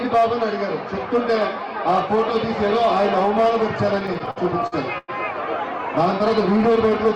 బాబు అని అడిగారు చెప్తుంటే ఆ ఫోటో తీసేదో ఆయన అవమానపరిచారని చూపించారు దాని తర్వాత వీడియోలు పెట్టుకొచ్చినా